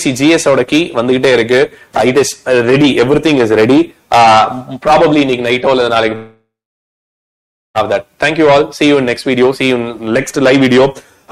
ஜிஎஸோட key வந்துகிட்டே இருக்கு it is ready everything is ready probably இன்னைக்கு நைட்டோ இல்லை நாளைக்கு have that thank you all see you next video see you next live video